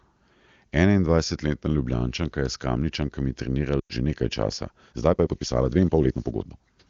Enaindvajsetletna Ljubljančanka je s Kamničankami trenirala že nekaj časa, zdaj pa je podpisala dveinpolletno pogodbo.